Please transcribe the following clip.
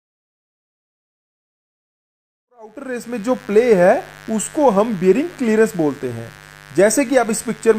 clearance ball और inner race और outer race में जो प्ले है उसको हम बियरिंग क्लियरेंस बोलते हैं जैसे कि आप इस पिक्चर